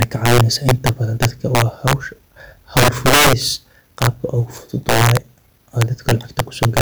waxana kuxiran dad cool fudedis gabka ogufudud waye oo dadka lacag